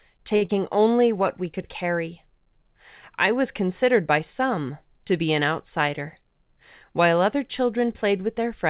taking only what we could carry. I was considered by some to be an outsider. While other children played with their